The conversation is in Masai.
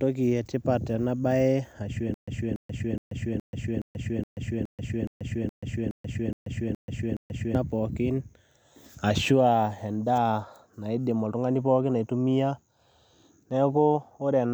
entoki ee tipat te bae ashu iltung'anak pookin ashu aa endaa naidim pookin tung'ani aitumia. neaku ore ena